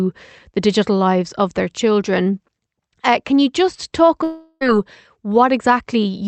the digital lives of their children. Uh, can you just talk through what exactly you